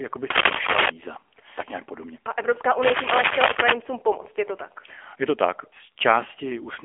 jakoby se zrušila víza. Tak nějak podobně. A Evropská unie tím ale chtěla Ukrajincům pomoct, je to tak? Je to tak. Z části